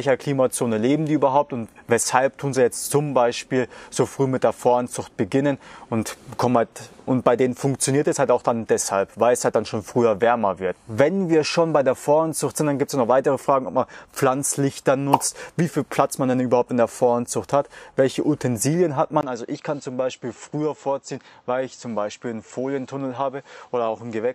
welcher Klimazone leben die überhaupt und Weshalb tun sie jetzt zum Beispiel so früh mit der Voranzucht beginnen und kommen halt und bei denen funktioniert es halt auch dann deshalb, weil es halt dann schon früher wärmer wird. Wenn wir schon bei der Voranzucht sind, dann gibt es noch weitere Fragen, ob man Pflanzlichter nutzt, wie viel Platz man denn überhaupt in der Voranzucht hat, welche Utensilien hat man. Also ich kann zum Beispiel früher vorziehen, weil ich zum Beispiel einen Folientunnel habe oder auch ein